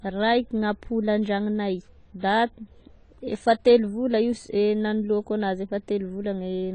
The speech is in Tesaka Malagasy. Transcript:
Raiky ny ampola andragnonay, da efa telovola io sy e nagnoloako anazy, efa telovola gne